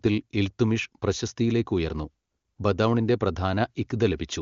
ഇൽത്തുമിഷ് പ്രശസ്തിയിലേക്ക് ഉയർന്നു, ബദൗണിന്റെ പ്രധാന ഇഖ്ത ലഭിച്ചു.